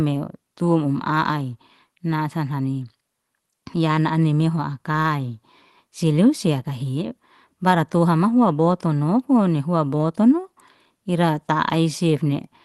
me tum u a'ai nasan hani, hiya ani mehu'a aka'i, si lew sia kahe, bara toha mahua botu nohun ni hu botono ira ta'ai sif ne